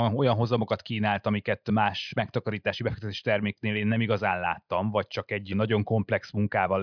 olyan, olyan hozamokat kínált, amiket más megtakarítási befektetési terméknél én nem igazán láttam, vagy csak egy nagyon komplex munkával